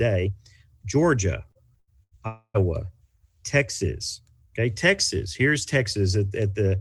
today, Georgia, Iowa, Texas, Okay, Texas. Here's Texas at, at the